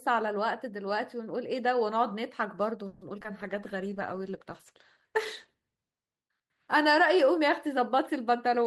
على الوقت دلوقتي ونقول ايه ده ونقعد نضحك برضه ونقول كان حاجات غريبة قوي اللي بتحصل انا رأيي قومي يا اختي ظبطي البنطلون